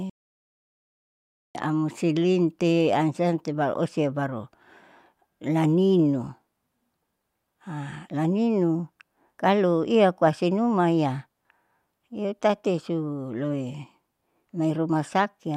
amoselinte, asiamte baru ose baru laninu. laninu kalo iakoasi numaya iyatati suloi mai ruma sakitam